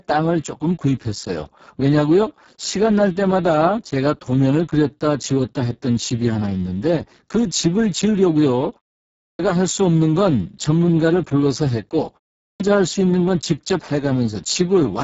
땅을 조금 구입했어요. 왜냐고요? 시간 날 때마다 제가 도면을 그렸다 지웠다 했던 집이 하나 있는데 그 집을 지으려고요. 제가 할 수 없는 건 전문가를 불러서 했고 혼자 할 수 있는 건 직접 해가면서 집을